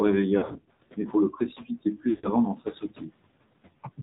réveilla, mais pour le précipiter plus avant dans sa sottise.